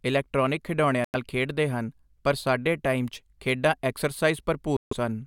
Electronic ਖਿਡੌਣਿਆਂ ਨਾਲ ਖੇਡਦੇ ਹਨ, ਪਰ ਸਾਡੇ ਟਾਈਮ 'ਚ ਖੇਡਾਂ ਐਕਸਰਸਾਈਜ਼ ਭਰਭੂਰ ਸਨ।